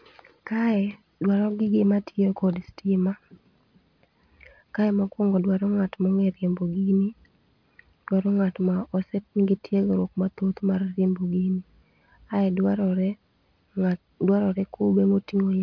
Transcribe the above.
Kae dwaro gi gima tiyo kod stima. Kae mokuongo dwaro ng'at mongeyo riembo gini, koro ng'at mose, nigi tiegruok mathoth mar riembo gini ae dwarore kube motingo